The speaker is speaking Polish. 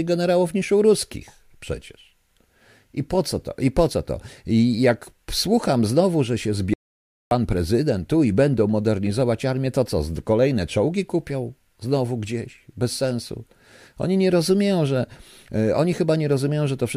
generałów niż u ruskich przecież. I po co to? I po co to? I jak słucham znowu, że się zbierają pan prezydent tu i będą modernizować armię, to co? Kolejne czołgi kupią? Znowu gdzieś? Bez sensu. Oni nie rozumieją, że e, oni chyba nie rozumieją, że to